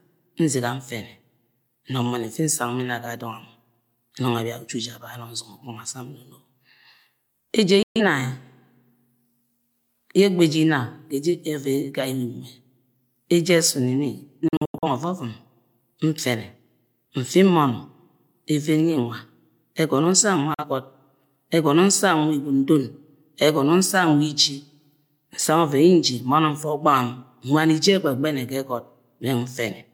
nziaga nfẹme mm mbori mfi sang bina ga dọng am evung ẹbii ujiji mom mzungọ ukọngọ da sam nonobo eje ye inma ye, ye. egba ehe imma eje esumi ni min-nwa ukọngọ ọvọvum mfinẹ mfi mmono̱ evev yẹ nwa egonọ nsang nula agot, egọt egọne nsang nula agot. egọno nsang nula egfn don. egọmọ nsang nula isi nsang ọvẹn ye nji mọnẹ mfe ugbang am nulani iji egbegbẹmẹ ga egot bẹng mfẹmẹ.